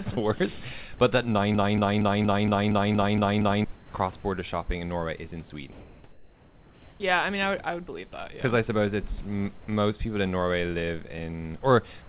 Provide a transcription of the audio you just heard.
source, but that cross border shopping in Norway is in Sweden. Yeah, I mean, I would, I would believe that. Because yeah. I suppose it's m- most people in Norway live in, or